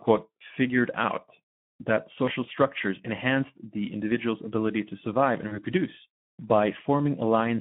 unquote, figured out that social structures enhanced the individual's ability to survive and reproduce by forming alliances